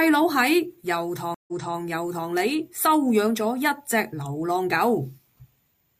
佬喺油塘油塘里收養左一隻流浪狗